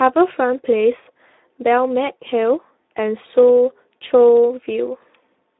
HarbourFront Place Balmeg Hill and Soo Chow View